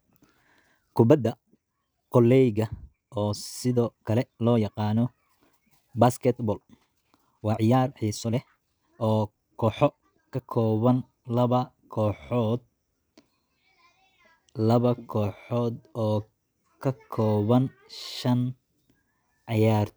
Kubadda kolayga, oo sidoo kale loo yaqaan basketball, waa ciyaar xiiso leh oo kooxo ka kooban laba kooxood oo ka kooban shan ciyaartoy